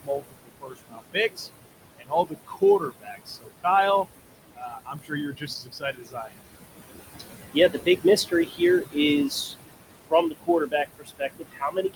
multiple first round picks and all the quarterbacks. So, Kyle, uh, I'm sure you're just as excited as I am. Yeah, the big mystery here is from the quarterback perspective how many can we